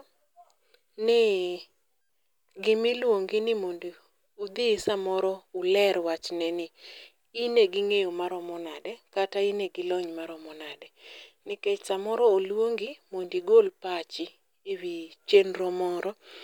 ni gima iluongi ni mondo udhi samoro uler wachneni, in e gi ng'eyo maromo nade kata ine gi lony maromo nade. Nikech samoro oluongi mondo igol pachi e wii chienro moro,